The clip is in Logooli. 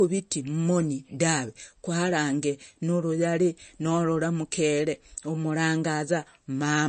avakuviti mmoni dave kwarange nuruyari motors mkere. umrangaza mama